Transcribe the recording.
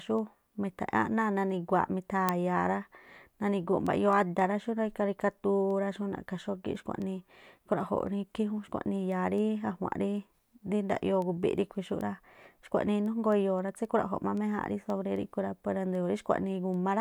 xú mi̱tha̱ꞌyáꞌ náa̱ nani̱gua̱a̱ꞌ mitha̱ya̱a rá, nani̱gu̱u̱ꞌ mbaꞌyoo ada̱ rá xurí karikaturá xu naꞌkha̱ xógíꞌ xkhuaꞌnii ikhruaꞌjo̱ꞌ rí ikhí jún. Xkuaꞌnii iya̱a rí a̱juanꞌ rí ndayoo gu̱bi̱ꞌ ríꞌkhui̱ xúꞌ rá, xkhuaꞌnii inújngoo e̱yo̱o̱ rá, tsíkhruaꞌjo̱ má méjánꞌ rí sobre ríꞌkhui̱ rá para nda̱yo̱o̱ rí xkuaꞌnii igu̱ma